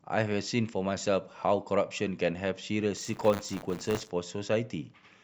I have seen for myself how corruption can have serious consequences for society